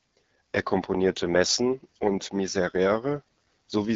Er komponierte Messen und Miserere sowie